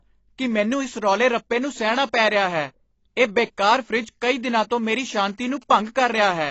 ਕੀ ਮੈਨੂੰ ਇਸ ਰੌਲੇ ਰੱਪੇ ਨੂੰ ਸਹਿਣਾ ਪੈ ਰਿਹਾ ਹੈ, ਇਹ ਬੇਕਾਰ ਫਰਿੱਜ ਕਈ ਦਿਨਾਂ ਤੋਂ ਮੇਰੀ ਸ਼ਾਂਤੀ ਨੂੰ ਭੰਗ ਕਰ ਰਿਹਾ ਹੈ!